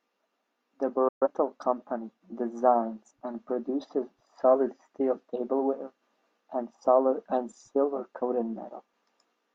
The Barenthal company designs and produces solid steel tableware and silver-coated metal.